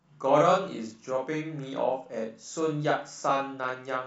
Gorden is dropping me off at Sun Yat Sen Nanyang